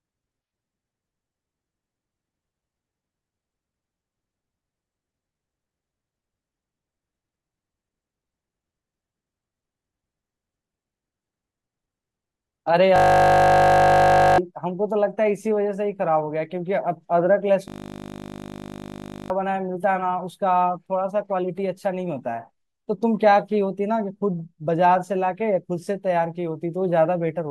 अरे हमको तो लगता है इसी वजह से ही खराब हो गया क्योंकि अद- अदरक लहसुन बनाया मिलता है ना उसका थोड़ा सा क्वालिटी अच्छा नहीं होता है तो तुम क्या की होती ना कि खुद बाजार से लाके या खुद से तैयार की होती तो ज्यादा बेटर